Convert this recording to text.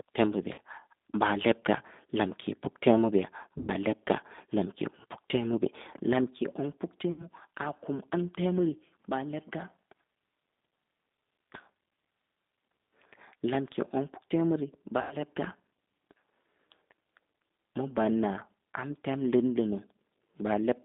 puktemu beya, baah leb gaa, lamke zong puktemu beh baah lab gaa, lamke zong puktemu be, lamke zong puktemuaah kum am temu rii, baah leb gaa, lamke zong puktemu rii baah lebgaa, mu an ya, am tem leudn leunuu, baah leb